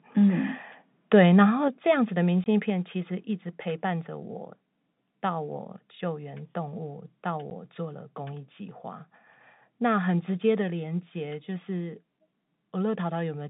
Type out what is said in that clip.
嗯，对，然后这样子的明信片其实一直陪伴着我，到我救援动物，到我做了公益计划，那很直接的连接，就是我乐淘淘有没有